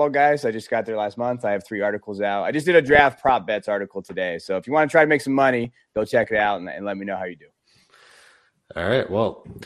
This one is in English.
Guys. I just got there last month. I have three articles out. I just did a draft prop bets article today. So if you want to try to make some money, go check it out and, and let me know how you do. All right. Well,